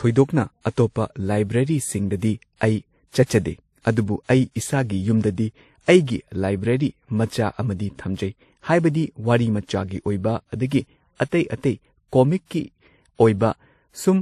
ꯊꯣꯏꯗꯣꯛꯅ ꯑꯇꯣꯞꯄ ꯂꯥꯏꯕ꯭ꯔꯦꯔꯤꯁꯤꯡꯗꯗꯤ ꯑꯩ ꯆꯠꯆꯗꯦ ꯑꯗꯨꯕꯨ ꯑꯩ ꯏꯁꯥꯒꯤ ꯌꯨꯝꯗꯗꯤ ꯑꯩꯒꯤ ꯂꯥꯏꯕ꯭ꯔꯦꯔꯤ ꯃꯆꯥ ꯑꯃꯗꯤ ꯊꯝꯖꯩ ꯍꯥꯏꯕꯗꯤ ꯋꯥꯔꯤ ꯃꯆꯥꯒꯤ ꯑꯣꯏꯕ ꯑꯗꯒꯤ ꯑꯇꯩ ꯑꯇꯩ ꯀꯣꯃꯤꯛꯀꯤ ꯑꯣꯏꯕ ꯁꯨꯝ